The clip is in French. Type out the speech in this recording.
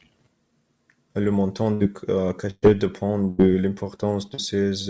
Le montant du cachet dépend de l'importance de ces